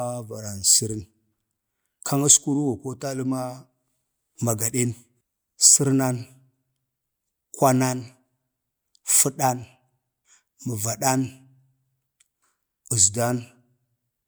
gumaavaran sərən. kan əskuru wa kota li ma magadən, sərənan, kwanan, fədən, ma vadan, əzdan,